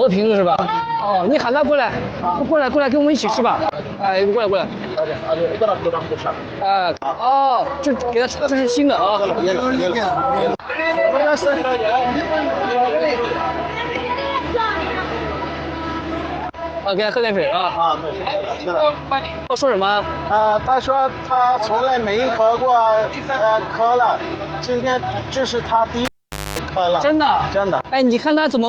多瓶子是吧？哦，你喊他过来，过来过来跟我们一起吃吧。哎，过来过来。啊，哦，这给他这是新的啊。啊，给他喝点水啊！啊，没事，真他说什么？啊，他说他从来没喝过呃，可乐，今天这是他第一可乐。真的，真的。哎，你看他怎么